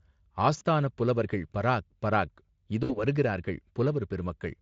ஆஸ்தானப் புலவர்கள் பராக் பராக் இதோ வருகிறார்கள் புலவர் பெருமக்கள்.